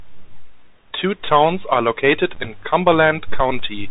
Two towns are located in Cumberland County: